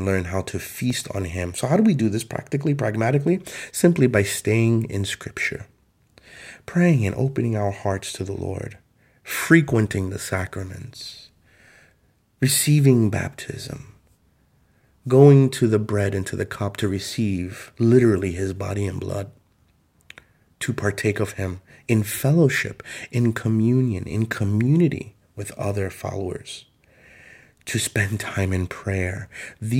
learn how to feast on Him. So, how do we do this practically, pragmatically? Simply by staying in Scripture, praying and opening our hearts to the Lord, frequenting the sacraments, receiving baptism. Going to the bread and to the cup to receive literally his body and blood, to partake of him in fellowship, in communion, in community with other followers to spend time in prayer.